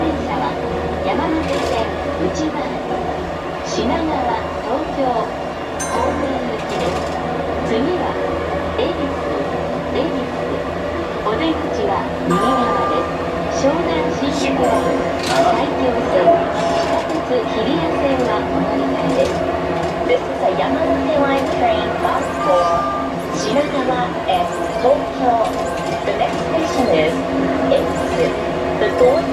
品川東京方面行きです次は恵比寿恵比寿お出口は右側です湘南新宿ラ埼京線地下鉄日比谷線はお乗り換えです This is a Yamanote Line train box for Shinagawa S Tokyo. The next station is Ebisu. The doors